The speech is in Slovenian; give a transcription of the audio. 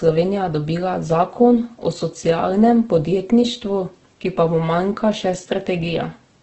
Slovenija dobila zakon o socialnem podjetništvu, ki pa mu manjka še strategija.